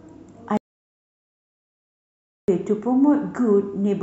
I way to promote good